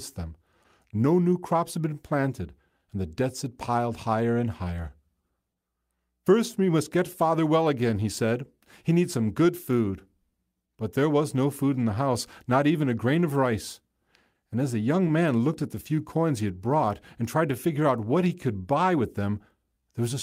them. No new crops had been planted, and the debts had piled higher and higher. First, we must get father well again, he said. He needs some good food. But there was no food in the house, not even a grain of rice. And as the young man looked at the few coins he had brought and tried to figure out what he could buy with them, there was a